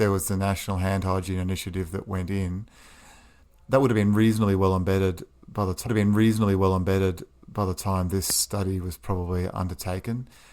there was the National Hand Hygiene Initiative that went in. That would have been reasonably well embedded by the time this study was probably undertaken.